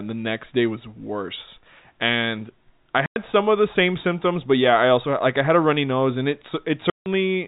And the next day was worse. And I had some of the same symptoms, but yeah, I also like I had a runny nose, and it it certainly